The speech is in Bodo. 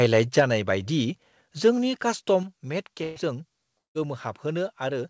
हाइलाइट जानाय बायदि जोंनि कास्टम-मेड केकजों गोमोहाबहोनो आरो